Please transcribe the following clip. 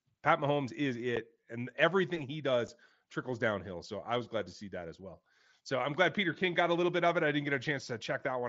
Pat Mahomes is it. And everything he does trickles downhill. So I was glad to see that as well. So I'm glad Peter King got a little bit of it. I didn't get a chance to check that one